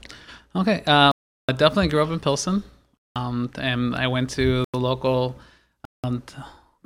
okay uh, i definitely grew up in pilsen um, and i went to local um,